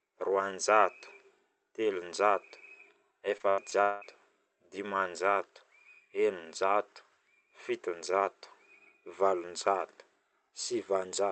roajanto, telonjato, efajato, dimanjato, eninjato, fitonjato, valonjato, sivanjato,